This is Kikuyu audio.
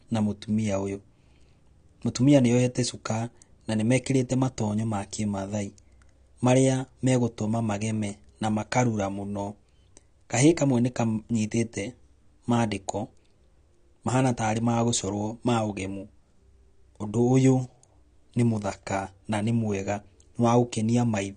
na mũtumia ũyũ, mũtumia nĩ ohete cuka na nĩ mekĩrĩte matonyo ma kĩmathai marĩa megũtũma mageme na makarura mũno, kahĩ kamwe n ĩkanyitĩte mandĩko mahana tarĩ ma gũcorwo ma ũgemu, ũndũ ũyũ nĩ mũthaka na nĩ mwega nĩ wa gũkenia maitho